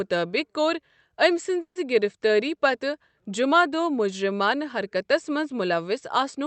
مُطٲبِق، كوٚر أمہِ سٕنٛزِ گِرِفتٲری پتہٕ جُمع دۄہ مُجرِمانہٕ حرکتس منٛز مُلوص آسنُک